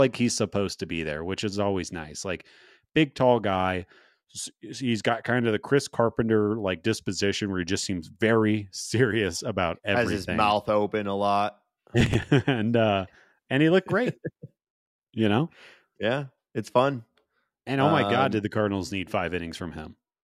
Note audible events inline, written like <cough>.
like he's supposed to be there, which is always nice. Like big tall guy, he's got kind of the Chris Carpenter like disposition where he just seems very <laughs> serious about everything. Has his mouth open a lot. <laughs> and uh and he looked great. you know? Yeah, it's fun. And oh my um, god, did the Cardinals need 5 innings from him?